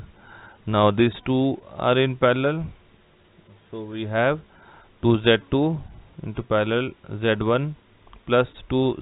now these two are in parallel so we have 2Z2 into parallel Z1 plus